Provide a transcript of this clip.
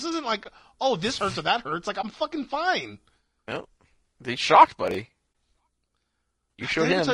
isn't like, oh, this hurts or that hurts. Like I'm fucking fine. No, they shocked, buddy. You showed Did I tell